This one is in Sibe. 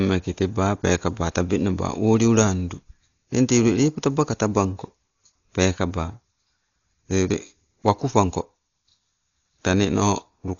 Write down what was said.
nammeke teba pekaba tabengg naba woliula andu. Eng tei ule lep taba katabanko, pokaba. Tei ule waku panko, taneeno luka